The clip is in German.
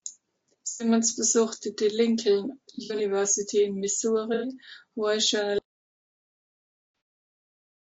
Simmons besuchte die Lincoln University in Missouri wo er Journalismus